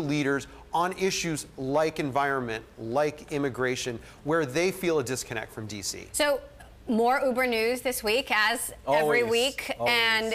leaders on issues like environment, like immigration, where they feel a disconnect from D.C. So more Uber news this week, as always, every week. Always. And